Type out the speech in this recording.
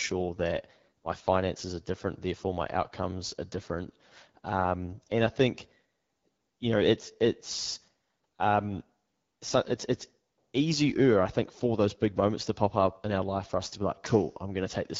ensure that my finances are different, therefore my outcomes are different? Um, and I think, you know, it's, it's, um, so it's, it's, easier, I think, for those big moments to pop up in our life for us to be like, cool, I'm going to take this